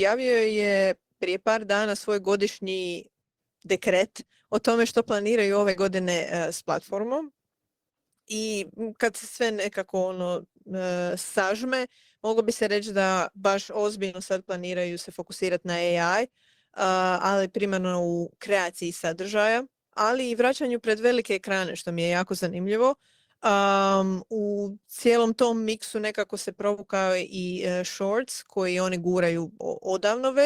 objavio je prije par dana svoj godišnji dekret o tome što planiraju ove godine e, s platformom. I kad se sve nekako ono e, sažme, moglo bi se reći da baš ozbiljno sad planiraju se fokusirati na AI, ali primarno u kreaciji sadržaja, ali i vraćanju pred velike ekrane, što mi je jako zanimljivo. u cijelom tom miksu nekako se provukao i e, shorts koji oni guraju odavno